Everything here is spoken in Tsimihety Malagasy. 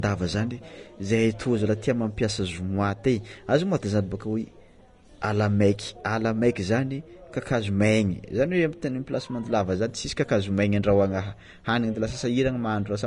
zany zey toa zala tia mampiasa hazo maty hazo moaty zany ala meky ala meky zany kakazo maegny tany amin'ny plasy mando lava zany tsisy kakazo megny andrahona hagniny de lasa sahiragna de lasa